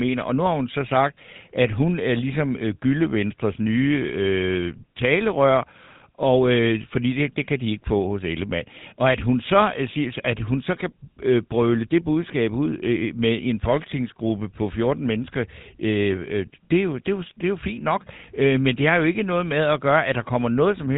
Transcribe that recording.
mener. Og nu har hun så sagt, at hun er ligesom øh, Gyllevenstres nye øh, talerør, og øh, fordi det, det kan de ikke få hos Ellemann. Og at hun så, øh, at hun så kan øh, brøle det budskab ud øh, med en folketingsgruppe på 14 mennesker, øh, øh, det, er jo, det, er jo, det er jo fint nok, øh, men det har jo ikke noget med at gøre, at der kommer noget som